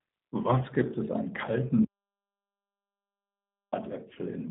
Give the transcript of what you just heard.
Was gibt es an kalten Bratäpfel in